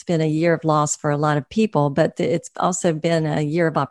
been a year of loss for a lot of people, but it's also been a year of